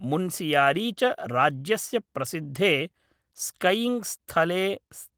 मुन्सियारी च राज्यस्य प्रसिद्धे स्कैयिङ्ग्स्थले